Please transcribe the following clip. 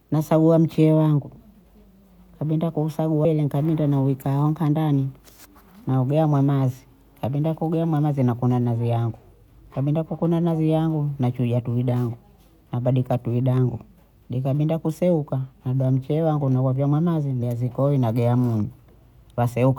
nasagua mcheye wangu, nikabinda kuusagua pele kabinda nauweka nkandani, naugea mwe mazi, nkabinda kuugea mwe mazi nakuna nazi yangu, nkabinda kukuna nazi yangu nachuja tui dangu, nabadika tui dangu, likabinda kuseuka nadoha mcheye wangu nauwagea mwe mazi navea zikoi nagea munyu, waseuka